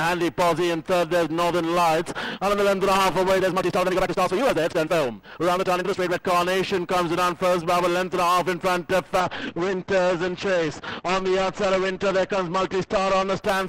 handy posse. In third there's Northern Lights. Another length and a half away there's Multi-Star. Then we go back to Stars for You as the heads turn film. Round the turn into the straight, Red Carnation comes around first by a length and a half in front of uh, Winters in Chase. On the outside of Winter, there comes Multi-Star. On the stand